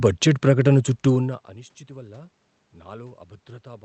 budget ప్రకటన చుట్టూ ఉన్న అనిశ్చితి వల్ల నాలో అభద్రతా